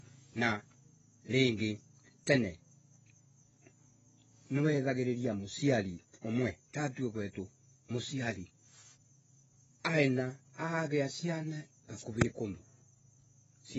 Ringi tene, niwethagiriria muciari umwe, tatue gwetu, aina, aagia ciana vakuri ikumi,